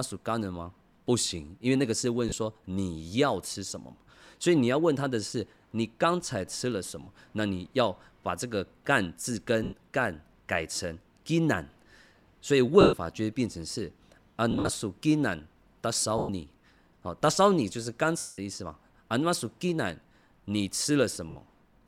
苏干了吗？不行，因为那个是问说你要吃什么，所以你要问他的是你刚才吃了什么。那你要把这个干字根干改成金南，所以问法就会变成是尼玛苏金南达烧你。好，达烧你就是刚的意思嘛？尼玛苏金南，你吃了什么？